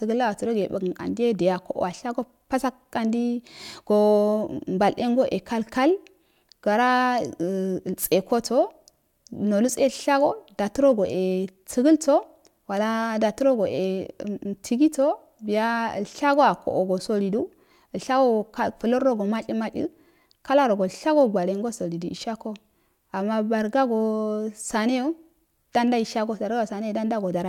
səgən səgət anso sərogi yebugan ka yedeyo akoo abnaso basag kandi go ngudengo e koukal gara un altsekoso nocultseshago dalərogo e bəgəlso biya datarogo akoo gobolndo jishago florrogo e matehi matchi kalarogo gwalen gabolidu ishako ana bargosi ssaneyo dondaushago danda so doraja